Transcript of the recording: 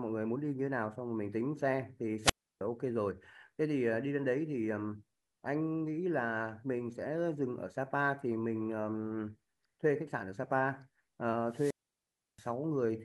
mọi người muốn đi như thế nào xong rồi mình tính xe thì ok rồi thế thì ờ, đi đến đấy thì ừm, anh nghĩ là mình sẽ dừng ở Sapa thì mình ừm, thuê khách sạn ở Sapa Ờ, 6 người